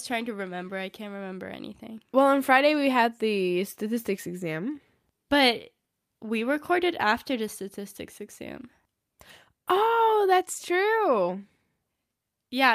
trying to remember. I can't remember anything. Well, on Friday we had the statistics exam. But we recorded after the statistics exam. Oh, that's true. Yeah,